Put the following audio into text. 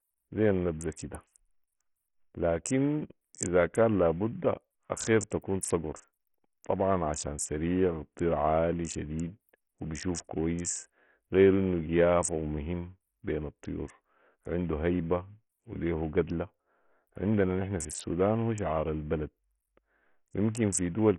زي النبزه كده لاكن اذا كان لا بد اخير تكون صقر طبعا عشان سريع وبطير عالي شديد وبيشوف كويس غير انه قيافه ومهم بين الطيور وعنده هيبه وليه قدله وعندنا نحن في السودان هو شعار البلد وامكن في دول